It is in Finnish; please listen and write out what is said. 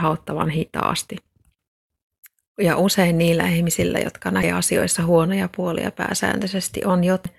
turhauttavan hitaasti. Ja usein niillä ihmisillä, jotka näkee asioissa huonoja puolia pääsääntöisesti, on jotain,